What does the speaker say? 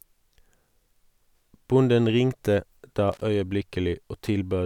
Bonden ringte da øyeblikkelig og tilbød